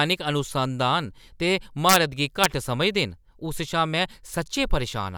अनुसंधान ते म्हारत गी घट्ट समझा दे न, उस शा में सच्चैं परेशान